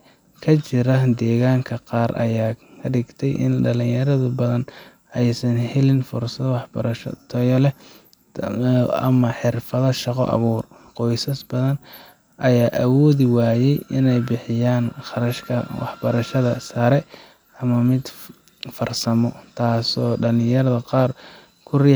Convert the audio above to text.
ka jira deegaanada qaar ayaa ka dhigtay in dhalinyaro badan aysan helin fursado waxbarasho oo tayo leh ama xirfado shaqo abuur. Qoysas badan ayaa awoodi waaya inay bixiyaan kharashka waxbarashada sare ama mid farsamo, taasoo dhalinyarada qaar ku